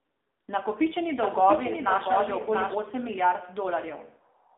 Nakopičeni dolgovi znašajo že okoli osem milijard dolarjev.